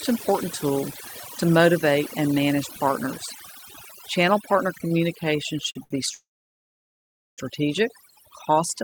important tool to motivate and manage partners. Channel partner communication should be strategic, cost